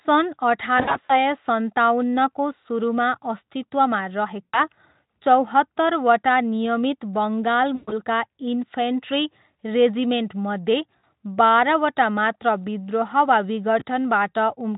सन् अठार सय सन्ताउन्नको सुरुमा अस्तित्वमा रहेका चौहत्तरवटा नियमित बङ्गालमूलका इन्फेन्ट्री रेजिमेन्टमध्ये बाह्रवटा मात्र विद्रोह वा विघटनबाट